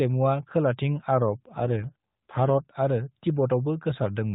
गेलेमुआ खोलाथिं अरब आरो भारत आरो तिब्बतआवबो गोसारदों